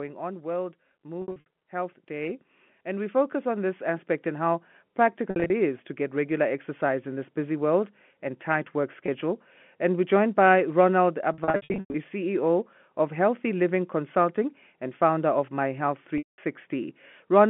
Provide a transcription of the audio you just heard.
going on World Move Health Day. And we focus on this aspect and how practical it is to get regular exercise in this busy world and tight work schedule. And we're joined by Ronald Abvajee, who is CEO of Healthy Living Consulting and founder of My Health 360.